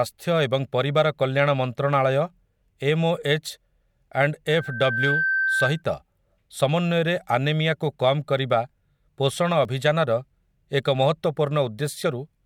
ସ୍ୱାସ୍ଥ୍ୟ ଏବଂ ପରିବାର କଲ୍ୟାଣ ମନ୍ତ୍ରଣାଳୟ ଏମ୍ଓଏଚ୍ ଆଣ୍ଡ୍ ଏଫ୍‌ଡବ୍ଲୁ ସହିତ ସମନ୍ୱୟରେ ଆନେମିଆକୁ କମ୍ କରିବା ପୋଷଣ ଅଭିଯାନର ଏକ ମହତ୍ତ୍ବପୂର୍ଣ୍ଣ ଉଦ୍ଦେଶ୍ୟରୁ